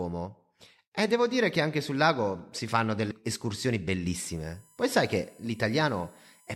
Como e devo dire che anche sul lago si fanno delle escursioni bellissime. Poi sai che l'italiano è